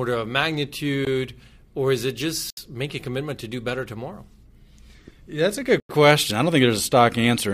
order of magnitude, or is it just make a commitment to do better tomorrow? That's a good question. I don't think there's a stock answer